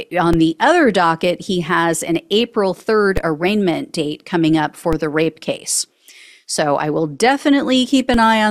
on the other docket, he has an April 3rd arraignment date coming up for the rape case. So I will definitely keep an eye on